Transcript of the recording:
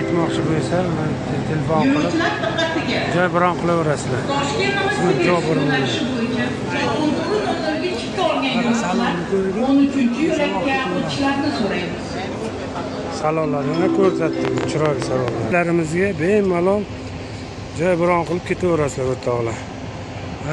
ketmoqchi bo'lsa telefon qilib joy bron qilaverasizlar ismi jobir o'n uchinchi yurakka o'tishlarni so'raymiz salovlarni ko'rsatdik chiroyli salovlarlarimizga bemalol joy biron qilib ketaverasizlar o'rtoqlar mana